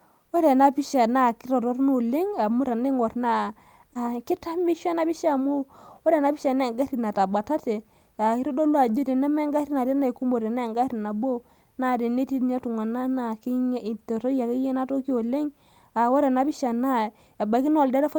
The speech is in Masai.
ore ena pisha naa kitoronok oleng' amu tenaing'or naa egari natabatate naa kitodolu ajo teneme igarin are naikumote naa egari nabo, naa tenetii ninye iltung'anak naa iturayie akeyie enatoki oleng' aa ore ena pisha naa ebaki naa olderefai